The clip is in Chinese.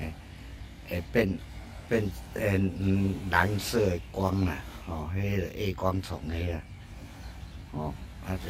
会变变，嗯，蓝色光呐，吼，黑的夜光虫的啊，吼，啊，这